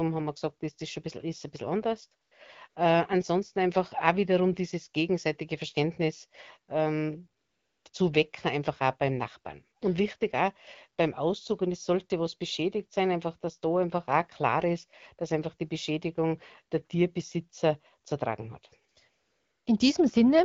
haben wir gesagt, ist das schon ein bisschen, ist ein bisschen anders. Äh, ansonsten einfach auch wiederum dieses gegenseitige Verständnis. Ähm, zu wecken, einfach auch beim Nachbarn. Und wichtig auch beim Auszug, und es sollte was beschädigt sein, einfach, dass da einfach auch klar ist, dass einfach die Beschädigung der Tierbesitzer zu tragen hat. In diesem Sinne